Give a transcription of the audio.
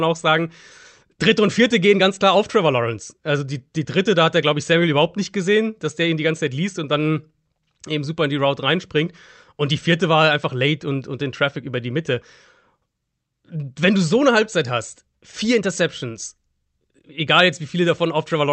auch sagen. Dritte und vierte gehen ganz klar auf Trevor Lawrence. Also die, die dritte, da hat er, glaube ich, Samuel überhaupt nicht gesehen, dass der ihn die ganze Zeit liest und dann eben super in die Route reinspringt. Und die vierte war halt einfach late und, und den Traffic über die Mitte. Wenn du so eine Halbzeit hast, vier Interceptions, egal jetzt wie viele davon auf Trevor